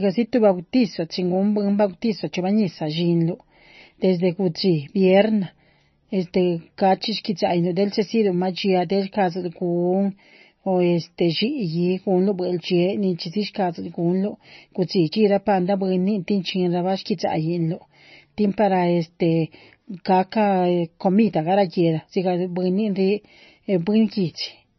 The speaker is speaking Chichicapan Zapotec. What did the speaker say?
diz tuh bautizo chin guhun bwín bautizo chxiobah ñizah shíhinluh desde gudxí viernah este gachxpi shgui´dxahinluh del chéhedzilmah dxiáa. del shcahadzil gun o este dxi´yi guhunluh buehldxiée ninchxí diz shcáhadziluh guhunluh gudxí dxírah paldah bwínin tin chxínrah bah shgui´dxayinluh. tin para este gahca he comida garah guéla dzigah bwínin rih eh bwín guihdxi